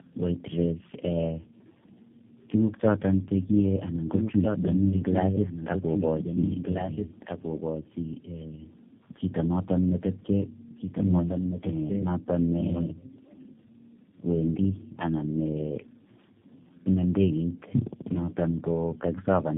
waitress tuguk choton chekiyee anan ko juice chemii en kilasit akokachin Chito noton netebche ngwany noton Wendi anan ne bune ndekeit noton ko kasabanchi